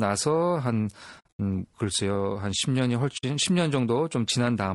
나서 한 음, 글쎄요. 한 10년이 훨씬 10년 정도 좀 지난 다음